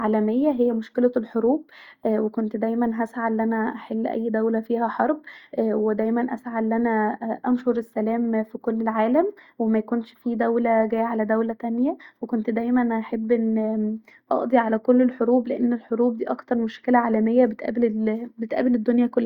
عالميه هي مشكله الحروب اااا وكنت دايما هسعي أن انا احل اي دوله فيها حرب وكنت دايما هسعي أن انا انشر السلام في كل العالم وميكونش فيه دوله جايه علي دوله تانيه وكنت دايما هحب أن اقضي علي كل الحروب لأن الحروب ديه اكتر مشكله عاليه بتقابل ال ااا بتقابل الدنيا كلها